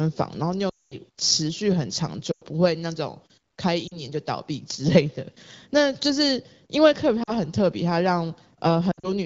房，然后你又以持续很长久，不会那种。开一年就倒闭之类的，那就是因为课它很特别，它让呃很多女